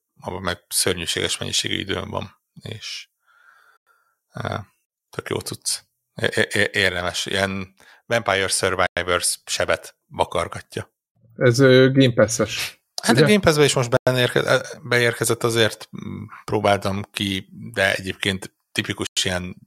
Abban meg szörnyűséges mennyiségű időm van. És e, tök jó tudsz. érdemes. Ilyen Vampire Survivors sebet bakargatja. Ez Game Pass-es. Hát ugye? a Game Pass-be is most beérkezett, azért mm, próbáltam ki, de egyébként tipikus ilyen